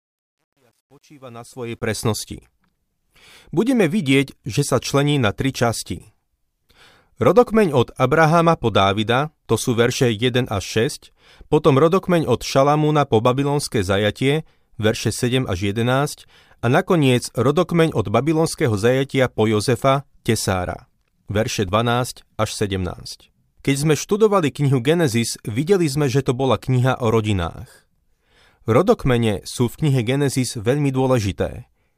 Celá Biblia spočíva na svojej presnosti. Budeme vidieť, že sa člení na tri časti. Rodokmeň od Abrahama po Dávida, to sú verše 1 až 6, potom rodokmeň od Šalamúna po babylonské zajatie, verše 7 až 11 a nakoniec rodokmeň od babylonského zajatia po Jozefa, Tesára verše 12 až 17. Keď sme študovali knihu Genesis, videli sme, že to bola kniha o rodinách. Rodokmene sú v knihe Genesis veľmi dôležité